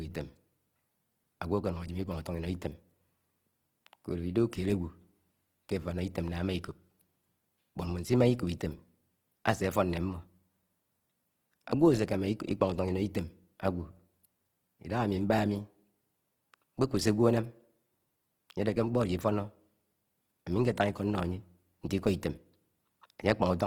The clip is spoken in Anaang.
itèm̱ agẃọ akeyun ajem ikpon utom ine item, n̄édẹhẹ, idehe̱ ide̱he̱, ukéd agẃo̱ ke áfọ áno̱ item yak amá íḱo̱p mbo̱n se imá iko̱p item, asefon nńe mḿo. Agẃo aseke amá ikpo̱n ụto̱n, inó itém agwo, idaha am, mbah mmi kṕekúd se agwo anám, ańye áde ké ṉkpo̱ ade ifo̱no̱, ámi n̄ketang iko̱ nno̱ anye ṉte iko̱ itēm ānge aḱpa̱n uton